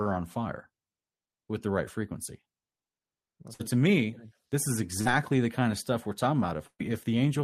on fire with the right frequency so to me this is exactly the kind of stuff we're talking about if we if the angel